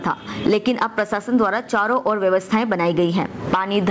था लेकिन अब प्रशासन द्वारा चारों ओर व्यवस्थाएं बनाई गई हैं पानी